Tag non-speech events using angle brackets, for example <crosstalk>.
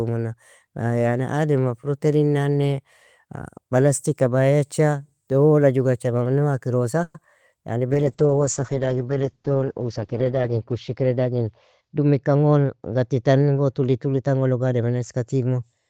irbimuna. <hesitation> yani adem mafurdh terinani, balastik ka bayacha, doala jugacha, mamnoa kirosa, yani beled ton wasakhi dagi, beled ton uosakira dagi, kushi kira dagin, dummikan gon, gati tan go tuli tuli tan go log ademinan eska tigmu,